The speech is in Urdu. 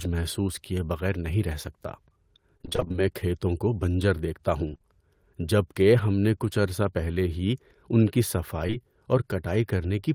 محسوس کیے بغیر نہیں رہ سکتا جب میں کھیتوں کو بنجر دیکھتا ہوں، جب کہ ہم نے کچھ عرصہ پہلے ہی ان کی صفائی اور کٹائی کرنے کی